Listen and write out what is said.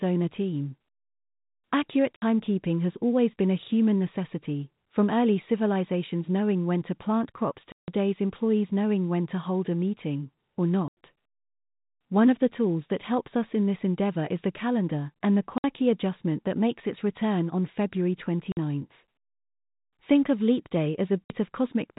Arizona team. Accurate timekeeping has always been a human necessity, from early civilizations knowing when to plant crops to today's employees knowing when to hold a meeting, or not. One of the tools that helps us in this endeavor is the calendar and the quirky adjustment that makes its return on February 29th. Think of Leap Day as a bit of cosmic